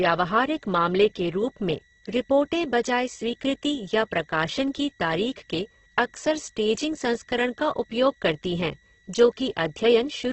व्यावहारिक मामले के रूप में रिपोर्टें बजाय स्वीकृति या प्रकाशन की तारीख के अक्सर स्टेजिंग संस्करण का उपयोग करती हैं जो कि अध्ययन शुरू